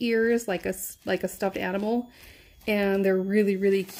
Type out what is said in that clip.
ears like a, like a stuffed animal. And they're really, really